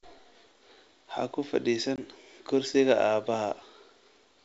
Ha ku fadhiisan kursiga aabbahaa